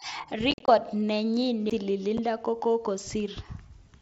Record nenyin tililido kokokisir.